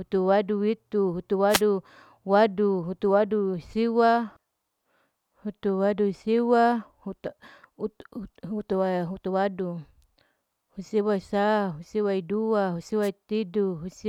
hituwaduwadu, hutuwadusiwa, hutuwadusiwa hutu hut hutuwadu, husiwahusa, husiwaidua, husiwaitidu,